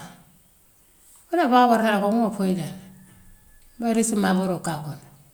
wula baa wartale baa nŋa woo foye jaŋ bari issi maaboroo kaa woola